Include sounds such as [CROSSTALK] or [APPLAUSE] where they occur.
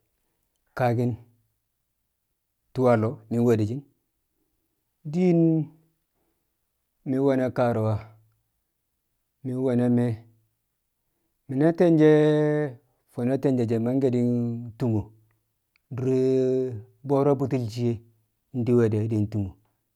[NOISE] kaaki̱n tṵṵ lo̱o̱ mi̱ we̱ di̱ shi̱ din mi̱ we̱na kaaru̱wa mi̱ we̱na me̱e̱ mi̱ na te̱nje̱ fo̱no̱ te̱nje̱ mangke̱ di̱ tumo dure bo̱o̱ro̱ bṵti̱ shiye diwe di̱ tumo